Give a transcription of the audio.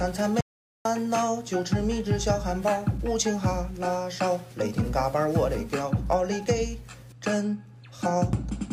餐没烦恼，就吃秘制小汉堡。无情哈拉少，雷霆嘎巴我的掉，奥利给，真好。